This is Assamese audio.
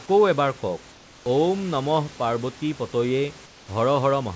আকৌ এবাৰ কওক.ঔম নমঃ পাৰ্বতী পতয়ে, হৰ হৰ